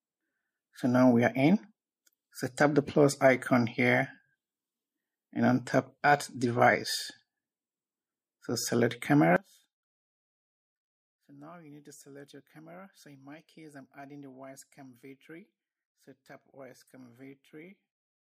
so now we are in so tap the plus icon here and then tap add device so select cameras so now you need to select your camera so in my case i'm adding the Wyze Cam v3 so tap Wyze Cam v3